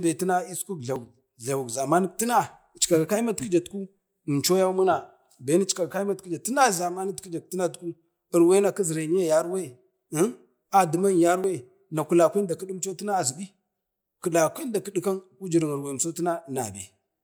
tirka kaimun kijam achoman, toi i wujuruk tima yar we i kiziren ye yauwe, adinan ka yarke na kulakwen da kiɗincho azubi, kulakwe da kidi wujurin irwemso nabe,